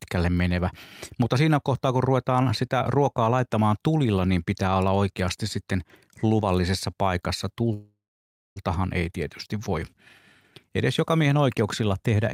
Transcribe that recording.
pitkälle menevä. Mutta siinä kohtaa, kun ruvetaan sitä ruokaa laittamaan tulilla, niin pitää olla oikeasti sitten luvallisessa paikassa. Tultahan ei tietysti voi edes joka miehen oikeuksilla tehdä